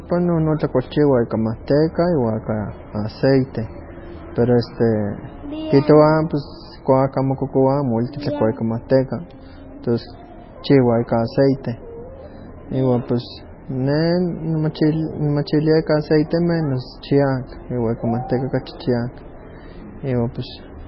ohpa no tlakualchiwa ika manteka iwa ka aceite, pero este kihtowa kuak aka mokokowa amo welti tlakua ika manteca, tos kchiwa ika aceite iwa pues ne nimach- nihmachilia ka aceite menos chiak, iwa ka manteca kachi chiak, iwa pues